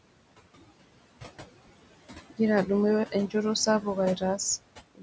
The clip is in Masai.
enchoto sapuk aitaas